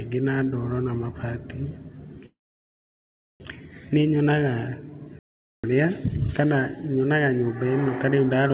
rĩngĩ na ndoro na mabati, nĩ nyonaga ũrĩa, kana nyonaga nyũmba ĩno ta rĩu ndarora